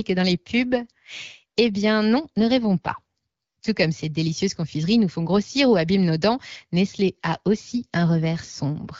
que dans les pubs Eh bien non, ne rêvons pas. Tout comme ces délicieuses confiseries nous font grossir ou abîment nos dents, Nestlé a aussi un revers sombre.